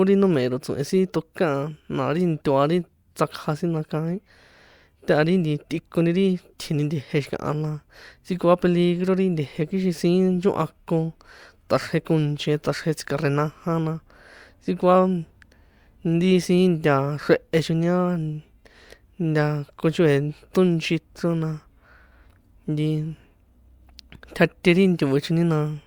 ri numero tso̱hen sin ṭokan a, na ri nto a ri ṭsakja sin na kaín, taha ri nti tꞌikoni ri tji̱ni nte̱je̱ xi̱kaha na, ntsikoa peligro rin te̱je̱ kixin siín nchoha ko, ṭꞌaxrje konche, ṭꞌaxrje tsikare naja na, ntsikoa ri siín nta xrehe choni a, nta koncho̱e ṭónchi chro na nti tjate ri nto̱e choni na.